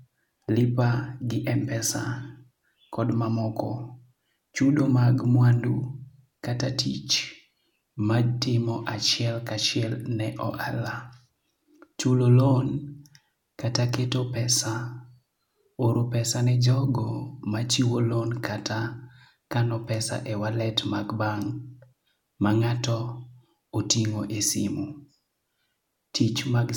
Lipa gi Mpesa kod mamoko. Chudo mag mwandu kata tich majtimo achiel kachiel ne ohala. Chulo loan kata keto pesa oro pesa ne jogo machiwo loan kata kano pesa e wallet mag bank ma ng'ato oting'o e simu. Tich mag